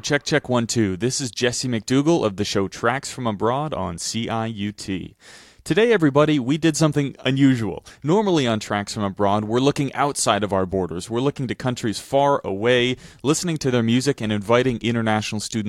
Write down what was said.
check check one two. This is Jesse McDougall of the show Tracks from Abroad on CIUT. Today, everybody, we did something unusual. Normally on Tracks from Abroad, we're looking outside of our borders. We're looking to countries far away, listening to their music, and inviting international students